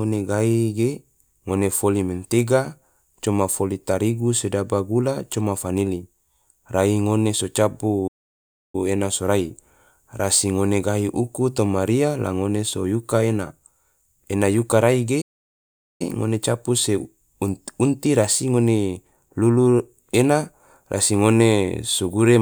ngone gahi ge, ngone foli mentega coma foli tarigu sedaba gula coma fanili, rai ngone so capu gena sorai rasi ngone gahi uku toma ria la ngone so yuka ena, ena yuka rai ge ngone capu se unti rasi ngone lulu ena rasi ngone sogure